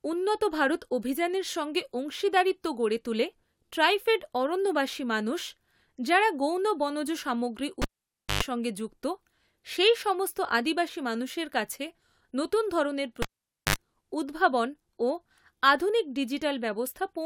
উন্নত ভারত অভিযানের সঙ্গে অংশীদারিত্ব গড়ে তুলে ট্রাইফেড অরণ্যবাসী মানুষ, যাঁরা গৌণ বনজ সামগ্রী সঙ্গে যুক্ত সেই সমস্ত আদিবাসী মানুষের কাছে নতুন ধরনের উদ্ভাবন ও আধুনিক ডিজিটাল ব্যবস্থা